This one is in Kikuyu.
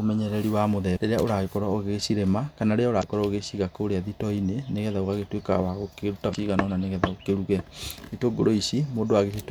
ũmenyereri wa mũthemba rĩrĩa ũragĩkorwo ũgĩcirĩma kana rĩrĩa ũragĩkorwo ũgĩciga kũrĩa thitooinĩ nĩgetha ũgagĩtuĩka wakĩrutaga cigana ũna nĩgetha ũkĩruge, itũngũrũ ici mũndũ angĩgĩtuĩka